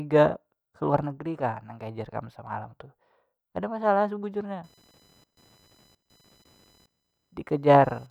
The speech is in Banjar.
tiga keluar negeri kah kaya jar kam semalam tuh kada masalah sabujurnya dikejar